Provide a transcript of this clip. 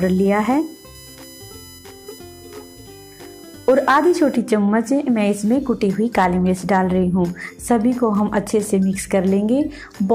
लिया है और आधी छोटी चम्मच मैं इसमें कुटी हुई काली मिर्च डाल रही हूँ सभी को हम अच्छे से मिक्स कर लेंगे